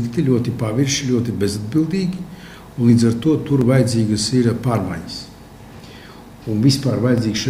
slikti, ļoti pavirši, ļoti bezatbildīgi, un līdz ar to tur vajadzīgas ir pārmaiņas. Un vispār vajadzīgas